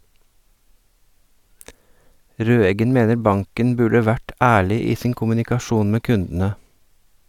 Røeggen mener banken burde vært ærlig i sin kommunikasjon med kundene.